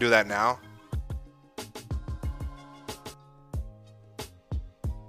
do that now.